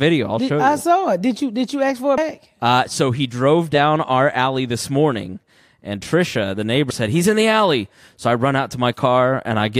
video. I'll did, show you. I saw it. Did you Did you ask for it back? Uh, so he drove down our alley this morning, and Trisha, the neighbor, said he's in the alley. So I run out to my car and I get